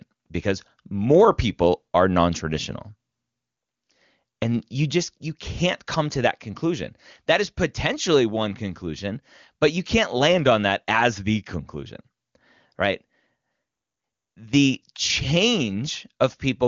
because more people are non traditional. And you just you can't come to that conclusion. That is potentially one conclusion, but you can't land on that as the conclusion. Right? The change of people